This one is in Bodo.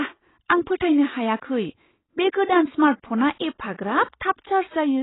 आं फोथायनो हायाखै बे गोदान स्मार्ट फ'ना एफाग्राब थाब चार्ज जायो!